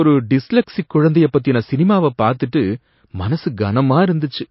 ஒரு டிஸ்லெக்ஸிக் குழந்தைய பத்தின சினிமாவ பாத்துட்டு மனசு கனமா இருந்துச்சு.